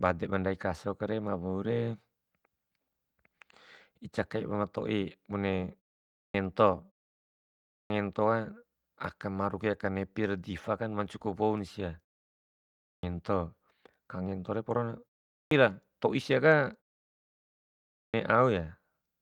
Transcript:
bade ba ndai kasokure ma woure, ica kai wunga toi, bune kangento, kangento ka aka marukai aka nepi aka difa na wancuku woun sia, kangento, kangentore poron toilah, toi siaka bune au ya